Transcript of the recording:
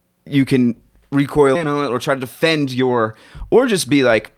you can recoil you know, or try to defend your, or just be like,